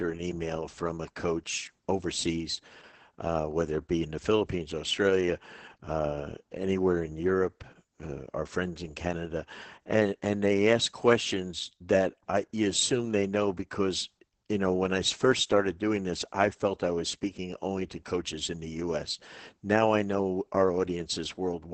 or an email from a coach overseas, uh, whether it be in the Philippines, Australia, uh, anywhere in Europe, uh, our friends in Canada, and and they ask questions that I assume they know because you know, when I first started doing this, I felt I was speaking only to coaches in the U.S. Now I know our audience is worldwide.